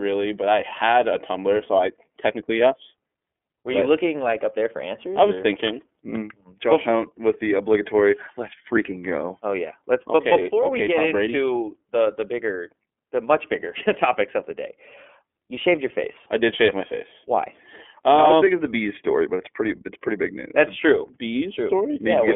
really, but I had a Tumblr, so I technically yes. Were you looking like up there for answers? I was or- thinking. Mm, mm. Josh Hunt with the obligatory "Let's freaking go." Oh yeah. Let's. But Okay, before we get into the the bigger, the much bigger topics of the day, you shaved your face. I did shave my face. Why? Not as um, big as the bees story, but it's pretty. It's pretty big news. That's true. Bees That's true. story. Maybe Yeah, getting